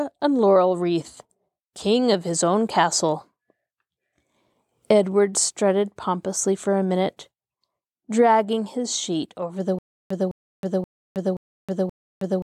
and laurel wreath, king of his own castle. Edward strutted pompously for a minute, dragging his sheet over the